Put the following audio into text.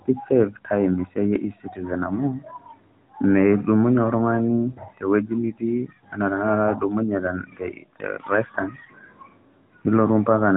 isave time oltungani tesiai ecitizen amu meidumunyie oltungani tewueji nitii anaa